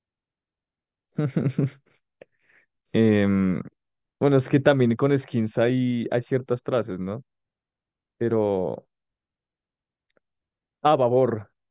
Em, bueno, es que también con skins hay, hay ciertas frases, ¿no? Pero... Ah, babor.